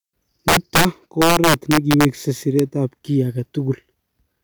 Nitok ko oret nekiweksei siret ab ki agetugul.